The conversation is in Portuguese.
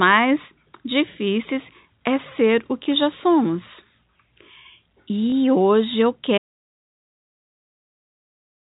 mais difíceis é ser o que já somos. E hoje eu quero